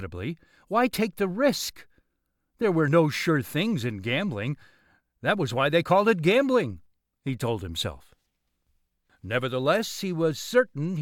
reasonably, why take the risk? There were no sure things in gambling. That was why they called it gambling, he told himself. Nevertheless, he was certain